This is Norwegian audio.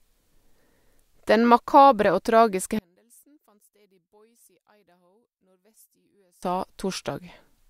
Den makabre og tragiske hendelsen fant sted i Boise i Idaho, nordvest i USA, torsdag.